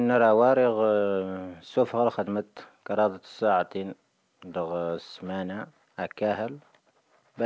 ⵏⴰⵔⴰ ⵡⴰⵔⵉⴳ ⵙoⴼ ⴰⴳⴰⵔ ⴽⵀⴰⴷ ⵎⴻⵜ ⴽⴰⵔⴰⴷⵓ ⵜⵙⴰⴰⵜⵉⵏ. ⴷoⴳ ⵙⵓⵎⴰⵏⴰ ⴰ ⴽⴰⵀⵍ.